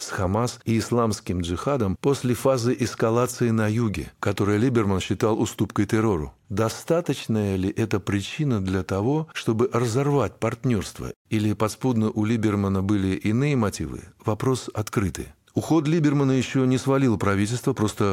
с Хамас и исламским джихадом после фазы эскалации на юге, которую Либерман считал уступкой террору. Достаточная ли это причина для того, чтобы разорвать партнерство? Или подспудно у Либермана были иные мотивы? Вопрос открытый. Уход Либермана еще не свалил правительство, просто